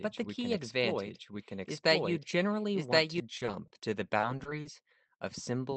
But the key advantage we can exploit is that you generally want to jump to the boundaries of symbols